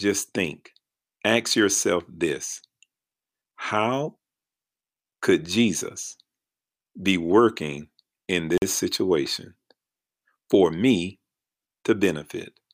just think, ask yourself this How could Jesus be working in this situation for me to benefit?